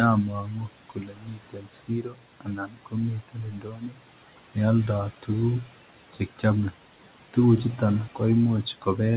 amangu kole mitten siro anan komi ten ndonyo ne aldaa tugul che kiame tuguk chutoon ko I much ko beek